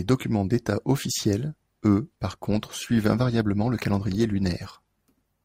documents d'état officiels, eux par contre suivent invariablement le calendrier lunaire.